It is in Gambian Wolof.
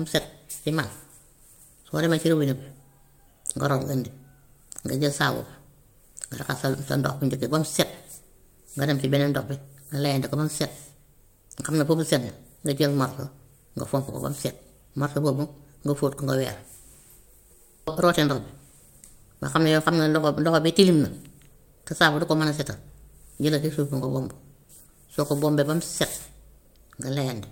mu set si man, soo demee ci robine bi nga root andi, nga jël saabu nga raxas sa sa ndox bu njëkk ba mu set, nga dem ci beneen ndox bi nga leyandi ko ba mu set nga xam ne foofu set na, nga jël morso nga fomp ko ba mu set, morso boobu nga fóot ko nga weer. Boo ko rootee ndox bi, nga xam ne yow xam nga loxo loxo bi tilim na te saabu du ko mën setal, jëlal si suuf nga bombu, soo ko bombee ba mu set, nga leyandi,